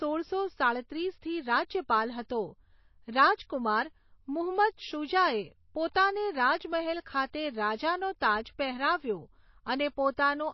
સોળસો સાડત્રીસથી રાજ્યપાલ હતો, રાજકુમાર મુહમ્મદ શુજાએ પોતાને રાજમહેલ ખાતે રાજાનો તાજ પહેરાવ્યો અને પોતાનું